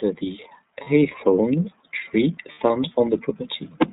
the hawthorn trees found on the property.